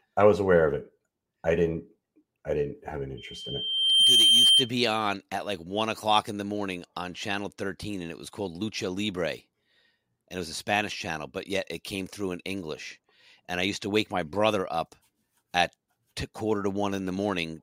I was aware of it. I didn't. I didn't have an interest in it. Dude, it used to be on at like one o'clock in the morning on Channel 13, and it was called Lucha Libre, and it was a Spanish channel, but yet it came through in English. And I used to wake my brother up at t- quarter to one in the morning